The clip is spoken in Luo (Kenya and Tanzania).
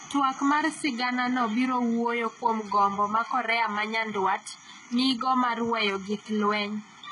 twak mar sigana no biro wuoyo kuom gombo ma Korea ma Nyanduat nigo mar weyo gik lweny